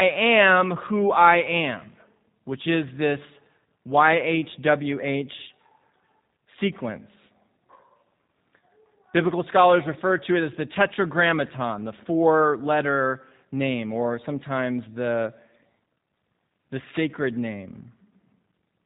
am who I am, which is this YHWH sequence. Biblical scholars refer to it as the tetragrammaton, the four letter name, or sometimes the, the sacred name.